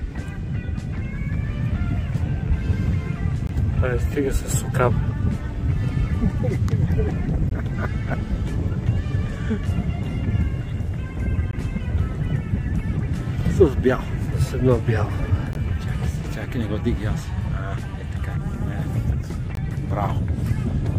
Стига с сукам. Бял, С едно biało. Чакай, не го дигай аз. А, е така. Не. Браво.